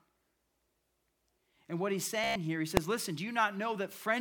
And what he's saying here, he says, Listen, do you not know that friendship